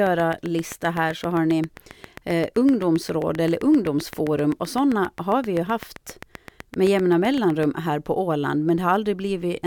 göra-lista här så har ni eh, ungdomsråd eller ungdomsforum och sådana har vi ju haft med jämna mellanrum här på Åland men det har aldrig blivit